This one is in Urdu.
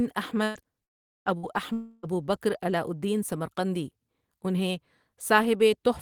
احمد ابو Ahmad Abu Bakr Alauddin Samarqandi انہیں صاحب